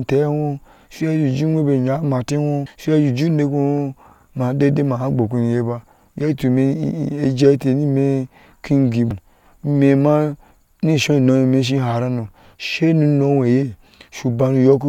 unɛbeteŋ su iya senju unɛbe ɛya maten masa daidai ma haa gbokpem ba yɔɔtik ajaite ni mi ki gonban mima unu su enom mɛ ni shi haranu she nnomi su bani yɔɔku